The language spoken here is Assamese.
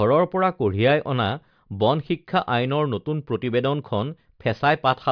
ঘৰৰ পৰা কঢ়িয়াই অনা বন শিক্ষা আইনৰ নতুন প্ৰতিবেদন খন ফেঁচাই